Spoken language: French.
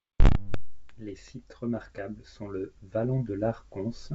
Les sites remarquables sont le 'Vallon de l'Arconce'